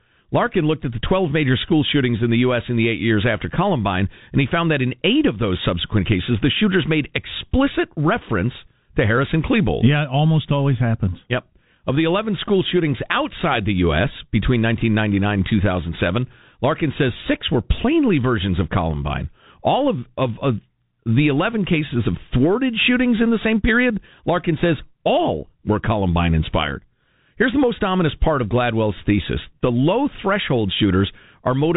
Larkin looked at the 12 major school shootings in the U.S. in the eight years after Columbine, and he found that in eight of those subsequent cases, the shooters made explicit reference to Harris and Klebold. Yeah, it almost always happens. Yep. Of the 11 school shootings outside the U.S. between 1999 and 2007, Larkin says six were plainly versions of Columbine. All of, of, of the 11 cases of thwarted shootings in the same period, Larkin says all were Columbine inspired. Here's the most ominous part of Gladwell's thesis the low threshold shooters are